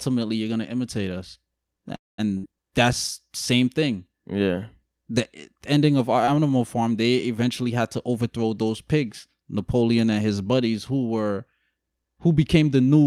ultimately you're going to imitate us. And that's same thing. Yeah. The ending of our animal farm, they eventually had to overthrow those pigs, Napoleon and his buddies who were who became the new